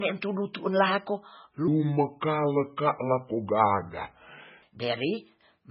de tu du tullako lumeka-leka lako gaga deri